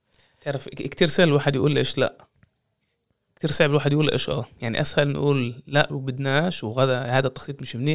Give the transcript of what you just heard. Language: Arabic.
تعرف كتير سهل الواحد يقول ايش لا كتير صعب الواحد يقول ايش اه يعني اسهل نقول لا وبدناش وغدا هذا التخطيط مش منيح